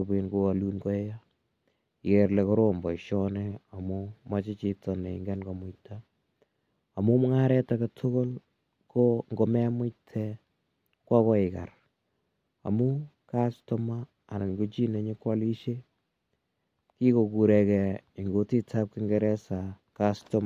kowalun koya. Igere ile korom boisioni amun moche chito ne ingen komuita amun mungaret agetugul ko ngomemuite ko agoi iker, amu kastoma anan ko chi nenyokwalisie, kikogurege en kutitab kingeresa customer